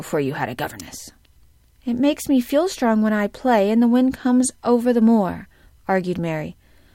before you had a governess. It makes me feel strong when I play, and the wind comes over the moor, argued Mary.